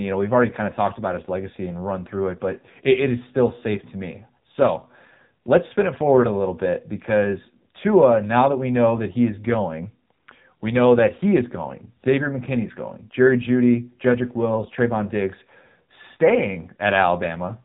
you know, we've already kind of talked about his legacy and run through it, but it, it is still safe to me. So let's spin it forward a little bit because Tua, now that we know that he is going we know that he is going, Xavier McKinney's going, Jerry Jeudy, Jedrick Wills, Trevon Diggs, staying at Alabama,